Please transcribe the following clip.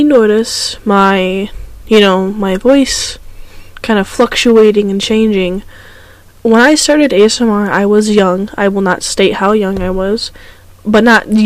notice my, you know, my voice kind of fluctuating and changing. When I started ASMR, I was young. I will not state how young I was, but not